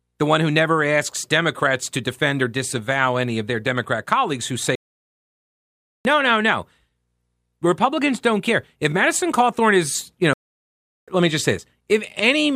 The one who never asks Democrats to defend or disavow any of their Democrat colleagues who say No, no, no. Republicans don't care. If Madison Cawthorn is, you know, let me just say this if any